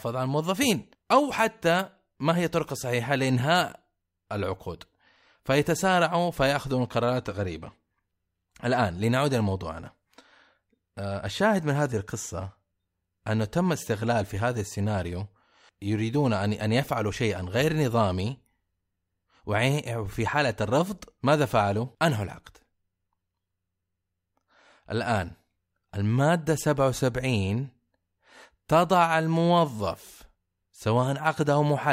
على الموظفين أو حتى ما هي الطرق الصحيحة لإنهاء العقود فيتسارعوا فيأخذون قرارات غريبة الآن لنعود لموضوعنا آه، الشاهد من هذه القصة أنه تم استغلال في هذا السيناريو يريدون أن أن يفعلوا شيئا غير نظامي وفي حالة الرفض ماذا فعلوا؟ أنهوا العقد الآن المادة 77 تضع الموظف سواء عقده